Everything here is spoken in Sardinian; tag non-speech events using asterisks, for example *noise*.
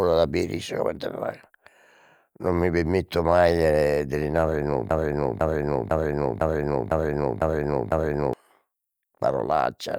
l'at a bier isse comente fagher, non mi permitto mai *hesitation* de lis narrer nudda, parolaccias